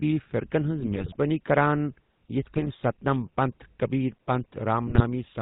فرقَن ہٕنٛز میزبٲنی کران یِتھ کٔنۍ سَتنم پنتھ، کبیر پنتھ، رام نامی